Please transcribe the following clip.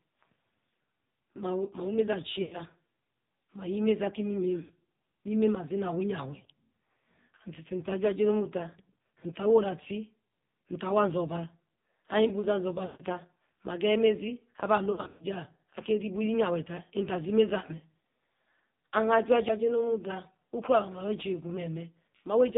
ma awu imezi ache-lah, ma-ayie imezi akim, imimem, mimem azi, na weyi, iyanfe, ami-tie-tie ta jua-jie nomu-ta, nim, tah, aworu afie, mta awa-azor-oba, ayin, ibu, na-azor. oba ma ageyi imezi, alom, aki-jaah, akeni-bu-zi yanfe ta, eny ta, zi-imezi ameh, aheen. ajua, ja-jie nomu ta uko ala, ma ayor, jie-gu memeh, ma-awey ejie